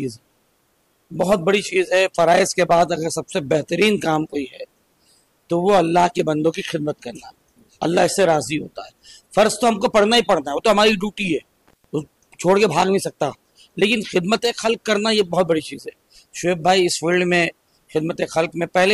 चीज़ है बहुत बड़ी चीज़ है फ़रज़ के बाद अगर सबसे बेहतरीन काम कोई है तो वो अल्लाह के बंदों की खिदमत करना अल्लाह इससे राज़ी होता है फ़र्ज़ तो हमको पढ़ना ही पड़ता है वो तो हमारी ड्यूटी है छोड़ के भाग नहीं सकता लेकिन खिदमत ख़ल करना ये बहुत बड़ी चीज़ है शुएब भाई इस फील्ड में खिदमत खल़ में पहले